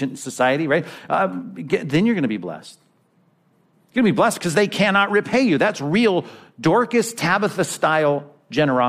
society, right? Uh, get, then you're going to be blessed. You're going to be blessed because they cannot repay you. That's real Dorcas Tabitha style generosity.